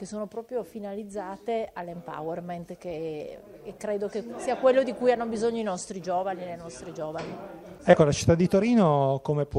che sono proprio finalizzate all'empowerment, che, che credo che sia quello di cui hanno bisogno i nostri giovani e le nostre giovani. Ecco, la città di Torino come